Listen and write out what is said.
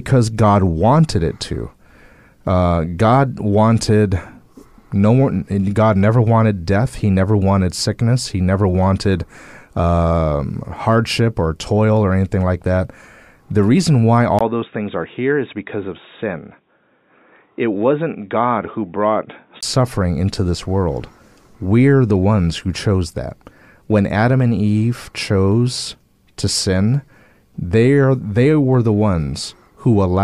because God wanted it to. Uh, God wanted no one. God never wanted death. He never wanted sickness. He never wanted um, hardship or toil or anything like that. The reason why all those things are here is because of sin. It wasn't God who brought suffering into this world. We're the ones who chose that when Adam and Eve chose to sin, they are they were the ones who